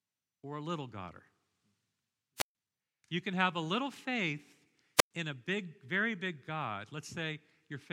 or a little Godder. You can have a little faith in a big, very big God. Let's say your